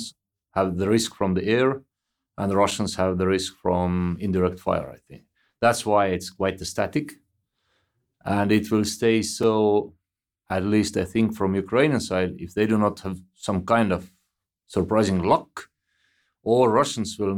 have the risk from the air, and the Russians have the risk from indirect fire, I think. That's why it's quite static. And it will stay so, at least I think from Ukrainian side, if they do not have some kind of surprising luck, all Russians will